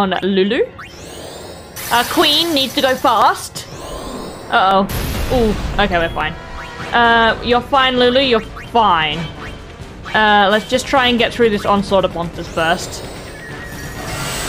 on Lulu. Our uh, queen needs to go fast. Uh oh. Ooh, okay, we're fine. Uh, you're fine, Lulu, you're fine. Uh, let's just try and get through this onslaught of monsters first.